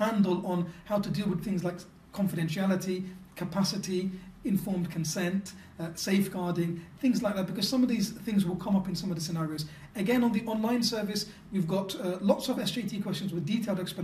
handle on how to deal with things like confidentiality, capacity, informed consent, uh, safeguarding, things like that, because some of these things will come up in some of the scenarios. Again, on the online service, we've got uh, lots of SJT questions with detailed